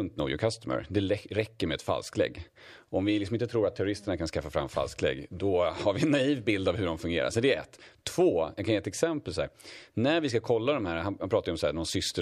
runt Know Your Customer? Det räcker med ett falsklägg. Om vi liksom inte tror att terroristerna kan skaffa fram falsklägg, då har vi en naiv bild av hur de fungerar. Så det är ett. Två, jag kan ge ett exempel. Så här. När vi ska kolla de här, han, han pratar ju om så här, någon syster